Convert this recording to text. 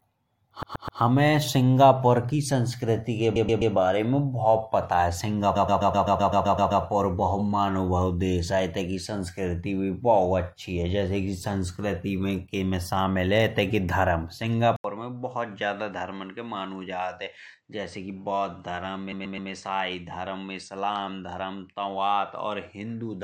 हमे सिंगापुर की संस्कृति के बारे में बहुत पता है। सिंगापुर बहुत मानो भाव देश आये इतते की संस्कृति बहुत अच्छी है। इतते की संस्कृति में शामिल है इतते के धरम। सिंगापुर में बहुत सारे धरमन के मना जात है जैसे की बौध धरम। इसाई धरम इस्लाम धरम तबत और हिन्दू